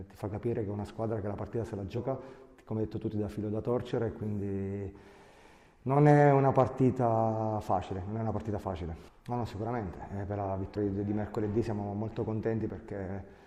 eh, ti fa capire che è una squadra che la partita se la gioca, come detto tutti, da filo da torcere, quindi non è una partita facile, non è una partita facile. No, no, sicuramente. Eh, per la vittoria di, mercoledì siamo molto contenti perché,